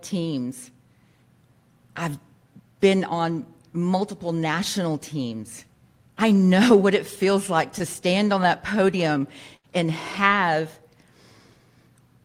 teams. I've been on multiple national teams. I know what it feels like to stand on that podium and have